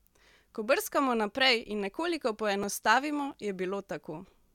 Ko brskamo naprej in nekoliko poenostavimo, je bilo tako.